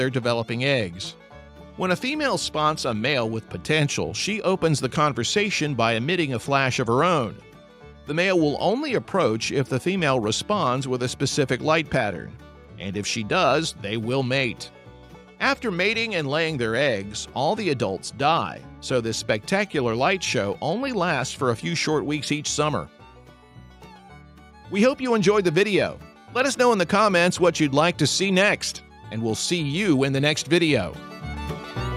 their developing eggs. When a female spots a male with potential, she opens the conversation by emitting a flash of her own. The male will only approach if the female responds with a specific light pattern, and if she does, they will mate. After mating and laying their eggs, all the adults die, so this spectacular light show only lasts for a few short weeks each summer. We hope you enjoyed the video. Let us know in the comments what you'd like to see next, and we'll see you in the next video.